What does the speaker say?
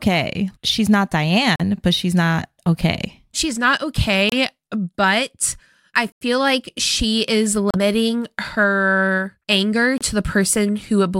okay. She's not Diane, but she's not okay. She's not okay, but. I feel like she is limiting her anger to the person who it